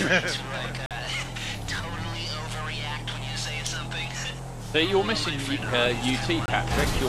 say? So you're missing uh, UT, Patrick.